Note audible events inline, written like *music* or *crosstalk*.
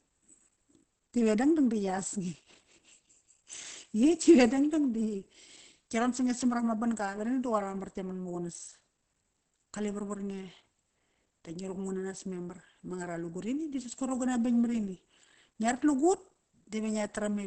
tive dangdang da yas nge. *laughs* Yetk tive dangdang da ya, yarom sange samarama ban-ga va dangdang da qoir ama mar tkia manmaqunas. Kale warwar nge. Da ngi rukmu nanas memar. Ma ngara lugurini di sas koir aung ga na bing marini. Ngia rat lagut dive ngia taram